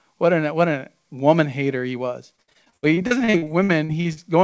what an what a woman hater he was. Well, he doesn't hate women. He's going